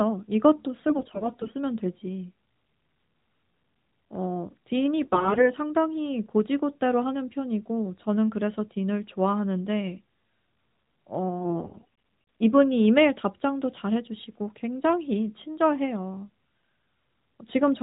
해요. 이것도 쓰고 저것도 쓰면 되지. 어, 딘이 말을 상당히 고지고대로 하는 편이고, 저는 그래서 딘을 좋아하는데, 어, 이분이 이메일 답장도 잘 해주시고, 굉장히 친절해요. 지금